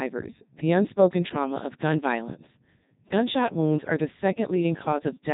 Survivors The Unspoken Trauma of Gun Violence. Gunshot wounds are the second leading cause of